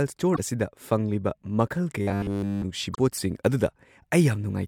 store ꯑꯁꯤꯗ ꯐꯪꯂꯤꯕ ꯃꯈꯜ ꯀꯌꯥꯒꯤ ꯃꯅꯝ ꯅꯨꯡꯁꯤꯕ ꯄꯣꯠꯁꯤꯡ ꯑꯗꯨꯗ ꯑꯩ ꯌꯥꯝ ꯅꯨꯡꯉꯥꯏꯈꯤ